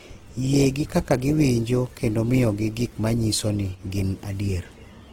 Yie gi kaka giwinjo kendo miyogi gik ma nyiso ni gin adier.